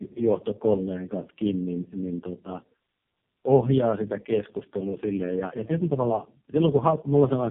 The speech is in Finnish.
johtokollegatkin, niin, niin tota, ohjaa sitä keskustelua silleen. Ja, ja tietyllä tavalla silloin, kun hal, mulla on sellainen